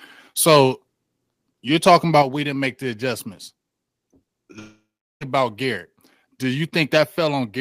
So you're talking about we didn't make the adjustments. about Garrett. Do you think that fell on